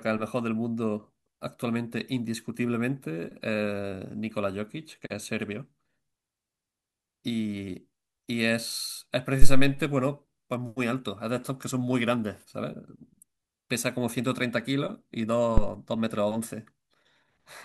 que es el mejor del mundo actualmente, indiscutiblemente, eh, Nikola Jokic, que es serbio. Y, y es, es precisamente, bueno, pues muy alto. Es de estos que son muy grandes, ¿sabes? Pesa como 130 kilos y dos dos metros once